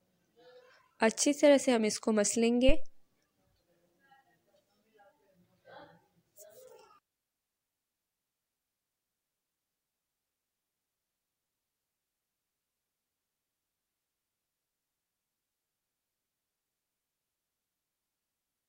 अच्छी तरह से हम इसको मसलेंगे